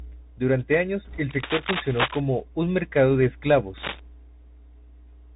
Durante años, el sector funcionó como un mercado de esclavos.